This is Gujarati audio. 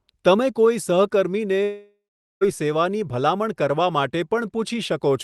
તમે કોઈ સહકર્મીને કોઇ સેવાની ભલામણ કરવા માટે પણ પૂછી શકો